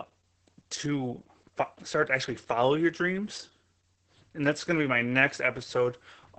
to fo- start to actually follow your dreams. And that's going to be my next episode.